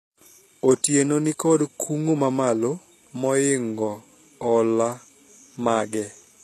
Otieno nikod kungo mamalo moingo hola mage